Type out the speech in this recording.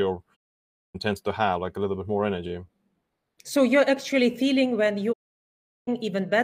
your tends to have like a little bit more energy. So you're actually feeling when you even better